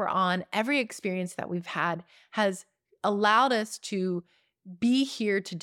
we're on, every experience that we've had has allowed us to be here